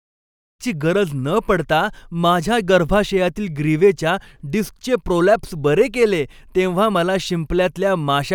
शस्त्रक्रियेची गरज न पडता माझ्या गर्भाशयातील ग्रीवेच्या डिस्कचे प्रोलॅप्स बरे केले तेव्हा मला शिंपल्यातल्या